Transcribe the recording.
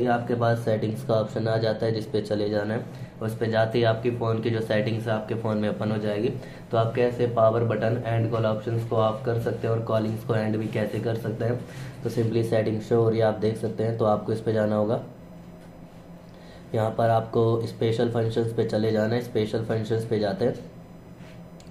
ही आपके पास सेटिंग्स का ऑप्शन आ जाता है जिसपे चले जाना है उस पर जाते ही आपकी फ़ोन की जो सेटिंग्स है आपके फ़ोन में ओपन हो जाएगी तो आप कैसे power button and call option को ऑफ कर सकते हैं और कॉलिंग्स को एंड भी कैसे कर सकते हैं तो सिंपली सेटिंग्स शो हो रही आप देख सकते हैं तो आपको इस पर जाना होगा यहाँ पर आपको स्पेशल फंक्शंस पे चले जाना है स्पेशल फंक्शंस पे जाते हैं